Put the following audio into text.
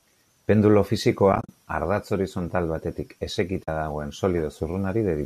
Pendulu fisikoa, ardatz horizontal batetik esekita dagoen solido zurrunari